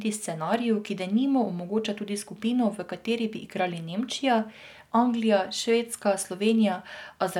scenariju, ki denimo omogoča tudi skupino, v kateri bi igrali Nemčija, Anglija, Švedska, Slovenija,